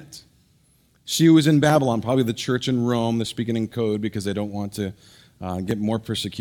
it. She was in Babylon, probably the church in Rome. They're speaking in code because they don't want to uh, get more persecution